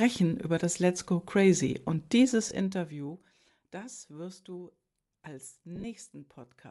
sprechen über das Let's Go Crazy. Und dieses Interview, das wirst du als nächsten Podcast